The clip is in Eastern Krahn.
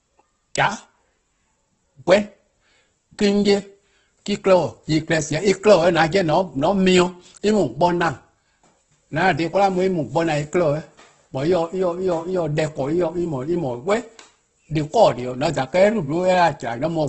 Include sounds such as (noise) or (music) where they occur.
:chea', 'gweh me-: 'on 'ye :en 'klehbor. Jorwor :yeh :en se :ao' en 'klehbor, an 'jeh :mor :on kpon-ih 'dih en mu :on bo :na, :mor :on 'da dha :daa 'an mu 'o en mu :on bo :na en 'klehbor, but (hesitation) en se deh :korn (hesitation) en :mor deh+ 'kor dih 'o. :mor :on :za 'kehbeh' dubu' :bhluun' :mor :chla :i :mor